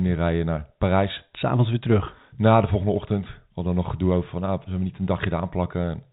neer rijden naar Parijs. S'avonds weer terug. Na de volgende ochtend hadden we nog gedoe over van... Nou, zullen we niet een dagje eraan plakken?